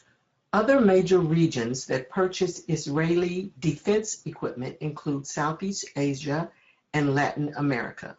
Other major regions that purchase Israeli defense equipment include Southeast Asia and Latin America.